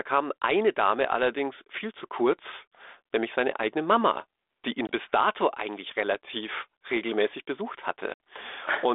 kam eine Dame allerdings viel zu kurz, nämlich seine eigene Mama, die ihn bis dato eigentlich relativ regelmäßig besucht hatte.